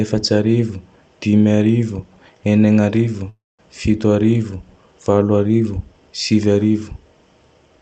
efatse arivo, dimy arivo, enign'arivo, fito arivo, valo arivo, sivy arivo.